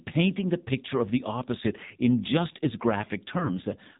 painting the picture of the opposite in just as graphic terms.